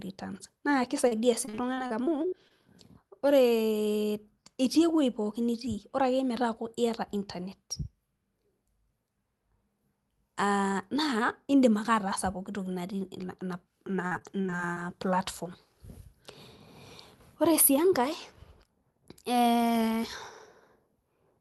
naji returns naa kisaidia sii iltunganak amu, ore itii ewueji pookin nitii, bora akeyie metaaku iyata internet aa naa idim ake ataasa pooki toki natii ina platform ore sii enkae ee